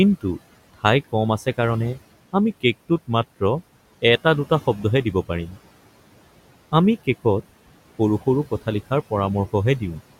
কিন্তু ঠাই কম আছে কাৰণে আমি কে'কটোত মাত্ৰ এটা-দুটা শব্দহে দিব পাৰিম। আমি কে'কত সৰু সৰু কথা লিখাৰ পৰামৰ্শহে দিওঁ।